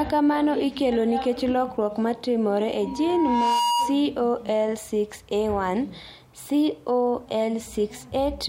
kamano ikelo nikech lokruok ma timore e jin mag COL6A1, COL6A2,